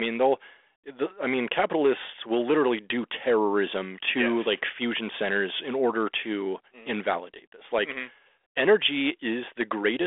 mean, they'll the, I mean, capitalists will literally do terrorism to yes. like fusion centers in order to mm. invalidate this. Like, mm-hmm. energy is the greatest,